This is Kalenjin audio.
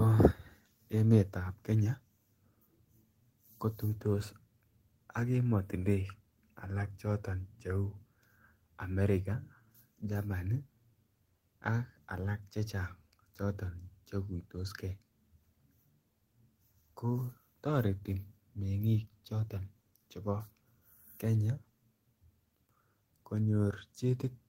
emetab Kenya ko tuitos ak emotinwek alak choton che uu america, Germany ak alak chechang choton che guitosgee ko toreti mengik choton chebo Kenya konyor chetit